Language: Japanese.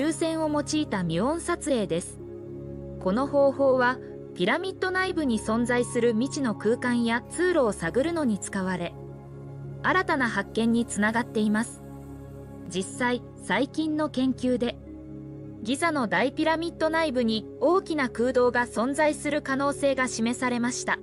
宙船を用いたミ音撮影です。この方法はピラミッド内部に存在する未知の空間や通路を探るのに使われ、新たな発見につながっています。実際最近の研究でギザの大ピラミッド内部に大きな空洞が存在する可能性が示されました